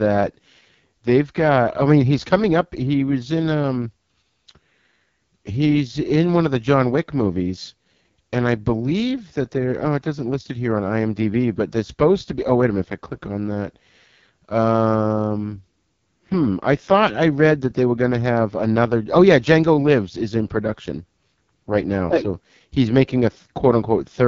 that they've got i mean he's coming up he was in um he's in one of the john wick movies and i believe that they're oh it doesn't list it here on imdb but they're supposed to be oh wait a minute if i click on that um hmm i thought i read that they were going to have another oh yeah django lives is in production right now. Right. So he's making a th- quote unquote third